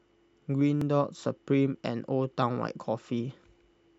Green Dot Supreme and Old Town White Coffee